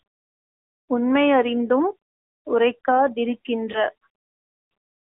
உண்மை யறிந்தும் உரைக்கா திருக்கின்ற